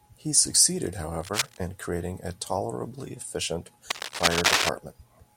He succeeded, however, in creating a tolerably efficient fire department.